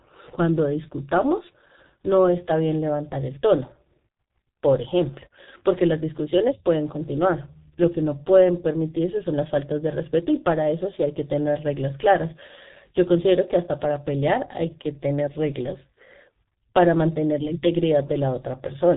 cuando discutamos, no está bien levantar el tono, por ejemplo, porque las discusiones pueden continuar. Lo que no pueden permitirse son las faltas de respeto y para eso sí hay que tener reglas claras. Yo considero que hasta para pelear hay que tener reglas para mantener la integridad de la otra persona.